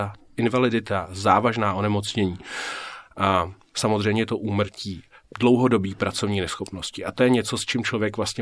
invalidita, závažná onemocnění a samozřejmě to úmrtí dlouhodobý pracovní neschopnosti. A to je něco, s čím člověk vlastně